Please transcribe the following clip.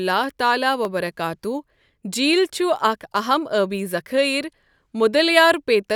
اللہ تعالٰی وبرکاتہ جیٖل چھُ اکھ اَہم ٲبی ذخٲیر مدلیارپیتَس